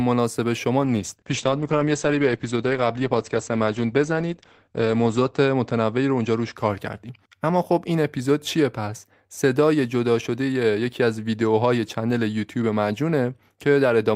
مناسب شما نیست پیشنهاد میکنم یه سری به اپیزودهای قبلی پادکست مجون بزنید موضوعات متنوعی رو اونجا روش کار کردیم اما خب این اپیزود چیه پس صدای جدا شده یکی از ویدیوهای چنل یوتیوب مجونه که در ادامه